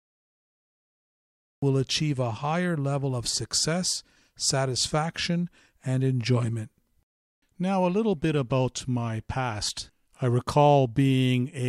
overall will achieve a higher level of success, satisfaction, and enjoyment. Now, a little bit about my past I recall being